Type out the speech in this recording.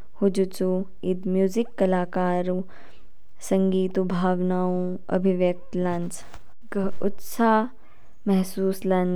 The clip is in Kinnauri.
हुजु चु ईद म्यूजिक कलाकार ऊ संगीत ऊ भावना ऊ अभिव्यक्त लानच। ग उत्साह महसूस लानच,